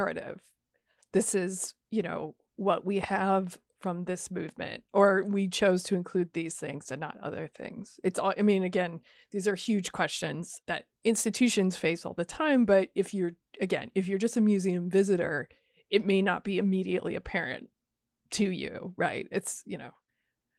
narrative. This is, you know, what we have from this movement or we chose to include these things and not other things it's all i mean again these are huge questions that institutions face all the time but if you're again if you're just a museum visitor it may not be immediately apparent to you, right? It's, you know,